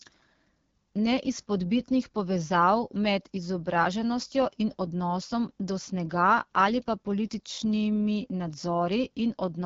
Neizpodbitnih povezav med izobraženostjo in odnosom do snega ali pa političnimi nazori in